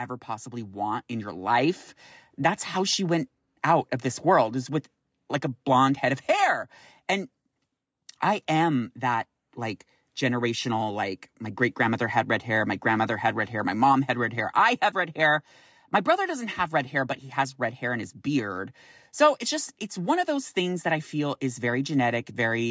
ever possibly want in your life. That's how she went out of this world is with like a blonde head of hair. And I am that like generational, like my great grandmother had red hair, my grandmother had red hair, my mom had red hair, I have red hair. My brother doesn't have red hair, but he has red hair in his beard. So it's just, it's one of those things that I feel is very genetic, very,